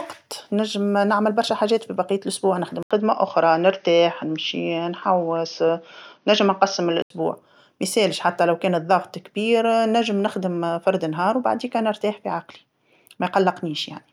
وقت نجم ن- نعمل برشا حاجات في بقية الأسبوع نخدم خدمة اخرى، نرتاح، نمشي نحوس، نجم نقسم الأسبوع، ما يسالش حتى لو كان الضغط كبير نجم نخدم فرد نهار وبعديكا نرتاح في عقلي، ما يقلقنيش يعني.